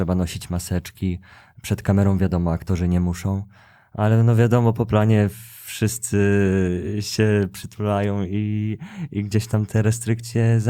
nosić maseczki, przed kamerą wiadomo, aktorzy nie muszą, ale no wiadomo, po planie wszyscy się przytulają i, i gdzieś tam te restrykcje